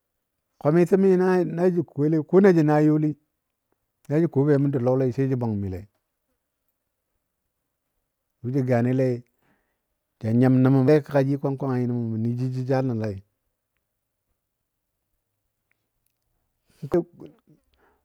Kwamitənni na jə koile ko na jə na youli, na jə ko ba mə dou lɔle sai jə bwangmile. Jʊ jə gane lei ja nyim nəmə tɨle kəga jin kwang kwangi nəmə mə nəji jəjalenolei hikono